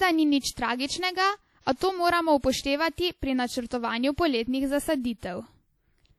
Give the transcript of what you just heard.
ni nič tragičnega, a to moramo upoštevati pri načrtovanju poletnih zasaditev.